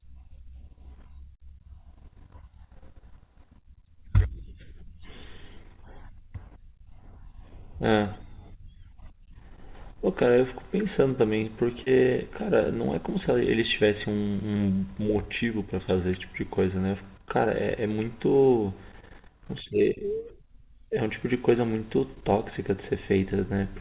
É. Pô, cara, eu fico pensando também, porque, cara, não é como se eles tivessem um, um motivo pra fazer esse tipo de coisa, né? Eu fico- Cara, é, é muito. Não sei. É um tipo de coisa muito tóxica de ser feita, né?